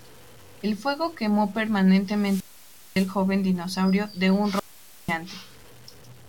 El fuego quemó permanentemente joven dinosaurio de un brillante.